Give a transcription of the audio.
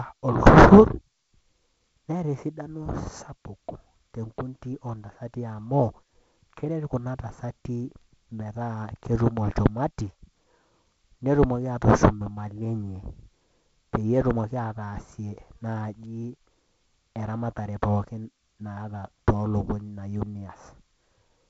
olturur neeta esidano sapuk teweji ontasati amu keret kuna tasati netum olchumati netum nena mali enye peyie etum ataasie eramatare pookin naata toolukuny nayieu neias